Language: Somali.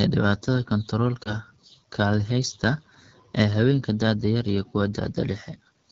ee dhibaatada kantaroolka kaadiheysta ee haweenka da'da yar iyo kuwa da'da dhexe.